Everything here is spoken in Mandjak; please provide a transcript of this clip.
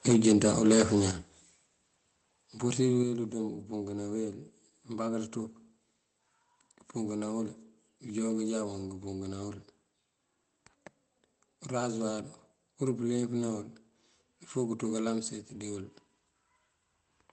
ajá unjënţan ulej ñaan. Mëpurësir uweel dëmb këmpunkëna uwul, imbakaţ tú këmpunkëna wël, bënjúwak jáb këmpunkëna wël. Urazuwar pur pëleempëna wël fok kënţú kalaŋëset dí wël,